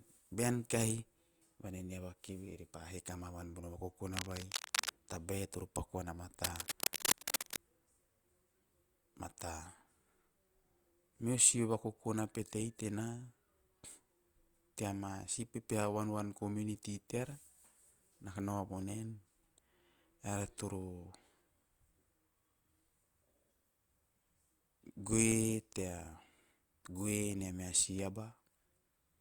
Bean kahi vaneanava keve ove pa he kamavan bono vakokona vai a tabae toro paku an a mata, o meho si vakokona petei tena teama si pepeha wanwan community teara na nao voneu eara toro, goe tea goe nea meha si aba,